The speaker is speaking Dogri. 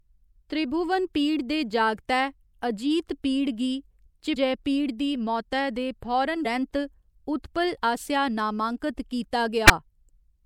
त्रिभुवनपीड दे जागतै, अजीतपीड गी चिप्पतजयपीड दी मौतै दे फौरन परैंत्त उत्पल आसेआ नामांकत कीता गेआ हा।